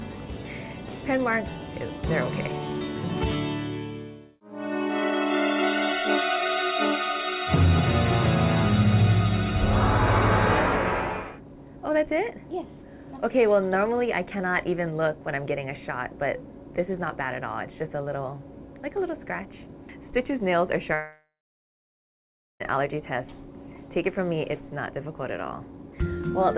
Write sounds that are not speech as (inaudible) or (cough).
(laughs) Pen marks, they're okay. That's it? Yes. Okay, well, normally I cannot even look when I'm getting a shot, but this is not bad at all. It's just a little, like a little scratch. Stitch's nails are sharper an allergy test, take it from me, it's not difficult at all. Well, the